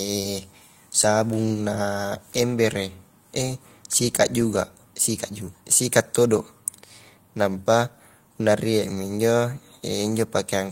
sabung na embere, sikat juga, sikat todo nampa punna rie mi injo injo pakeanku